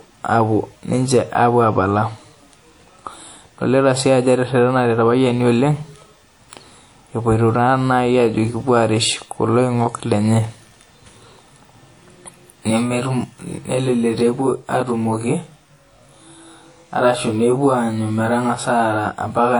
apuo apala. Adolita si ajo eterrerrenate irpayiani oleng, epoito taa nai aji kipuo arish kulo oing'ok lenye. Nemetum nelelek tepuo atumoki, arashu nepuo anyu metang'asa aara ampaka